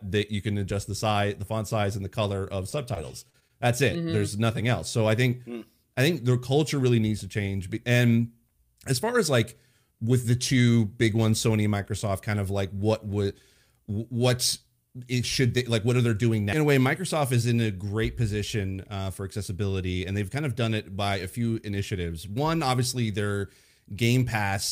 that you can adjust the size, the font size, and the color of subtitles. That's it. Mm-hmm. There's nothing else. So I think mm. I think their culture really needs to change. And as far as like with the two big ones, Sony and Microsoft, kind of like what would what's it should they like what are they doing now? In a way, Microsoft is in a great position uh, for accessibility, and they've kind of done it by a few initiatives. One, obviously, their Game Pass